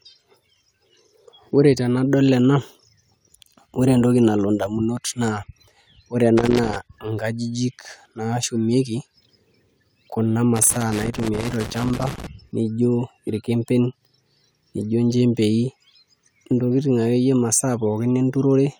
Ore tenadol ena ore entoki nalo indamunot ore kuna naa nkajijik naashumieki kuna masaa naaituma tolchamba nijio irkembei nijio inchembei ntokitin akeyie imasaa pookin enturore